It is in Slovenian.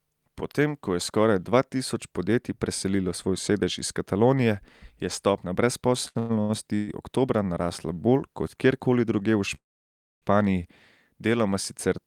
Potem ko je skoraj dva tisoč podjetij preselilo svoj sedež iz Katalonije, je stopnja brezposelnosti oktobra narasla bolj kot kjerkoli drugje v Španiji, deloma sicer